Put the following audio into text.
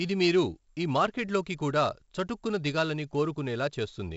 ఇది మీరు ఈ మార్కెట్లోకి కూడా చటుక్కున దిగాలని కోరుకునేలా చేస్తుంది.